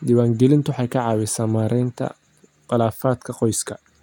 Diiwaangelintu waxay ka caawisaa maaraynta khilaafaadka qoyska.